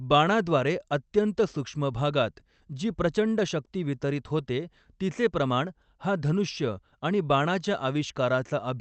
बाणाद्वारे अत्यंत सूक्ष्म भागात जी प्रचंड शक्ती वितरित होते तिचे प्रमाण हा धनुष्य आणि बाणाच्या आविष्काराचा